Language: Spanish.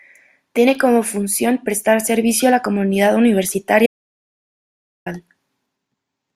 Tiene como función prestar servicio a la comunidad universitaria general.